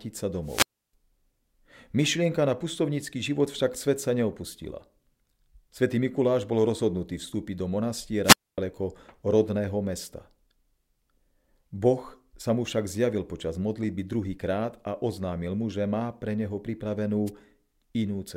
sa domov. Myšlienka na pustovnícky život však svet sa neopustila. Svetý Mikuláš bol rozhodnutý vstúpiť do monastiera nedaleko rodného mesta. Boh sa mu však zjavil počas modlíby druhý krát a oznámil mu, že má pre neho pripravenú inú